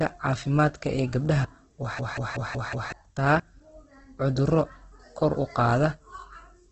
caafimaadka ee gabdhaha, waxay hortagtaa cudurro, kor u qaadaa